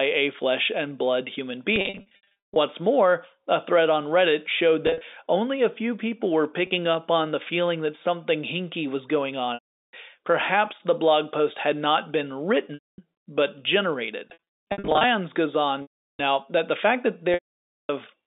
a flesh and blood human being. What's more, a thread on Reddit showed that only a few people were picking up on the feeling that something hinky was going on perhaps the blog post had not been written, but generated. And Lyons goes on out that the fact that there's of,